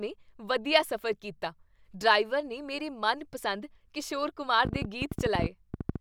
ਵਧੀਆ ਸਫ਼ਰ ਕੀਤਾ। ਡਰਾਈਵਰ ਨੇ ਮੇਰੇ ਮਨਪਸੰਦ ਕਿਸ਼ੋਰ ਕੁਮਾਰ ਦੇ ਗੀਤ ਚੱਲਾਏ।